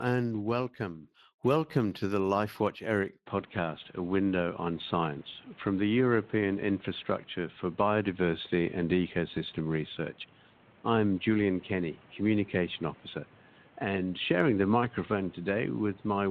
and welcome. Welcome to the LifeWatch ERIC podcast, A Window on Science, from the European Infrastructure for Biodiversity and Ecosystem Research. I'm Julian Kenny, Communication Officer, and sharing the microphone today with my